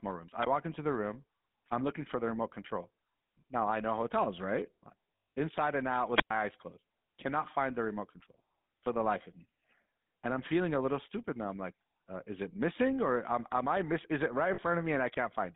small rooms. I walk into the room, I'm looking for the remote control. Now I know hotels, right? Inside and out with my eyes closed. Cannot find the remote control for the life of me. And I'm feeling a little stupid now. I'm like, uh, is it missing or am, am I miss? Is it right in front of me and I can't find